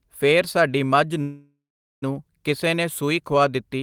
ਫਿਰ ਸਾਡੀ ਮੱਝ ਨੂੰ ਕਿਸੇ ਨੇ ਸੂਈ ਖੁਆ ਦਿੱਤੀ